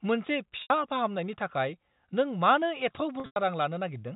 मोनसे फिसा फाहामनायनि थाखाय नों मानो एथ' बुरजा रां लानो नागिरदों?